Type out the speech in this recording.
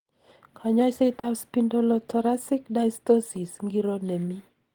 Kanyoisetab Spondylothoracic dysostosis ngiro ne mi?